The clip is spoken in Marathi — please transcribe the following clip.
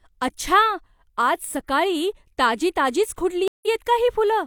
अच्छा! आज सकाळी ताजी ताजीच खुडलीयेत का ही फुलं?